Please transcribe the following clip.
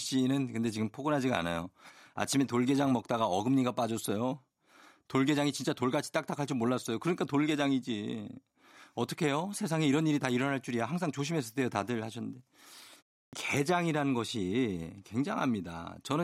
씨는 근데 지금 포근하지가 않아요. 아침에 돌게장 먹다가 어금니가 빠졌어요. 돌게장이 진짜 돌같이 딱딱할 줄 몰랐어요. 그러니까 돌게장이지. 어떻게 해요? 세상에 이런 일이 다 일어날 줄이야. 항상 조심했을 때요, 다들 하셨는데. 게장이라는 것이 굉장합니다. 저는